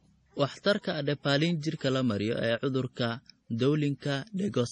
Waxtarka adapalene jirka la mariyo ee cudurka Dowlingka Degoska.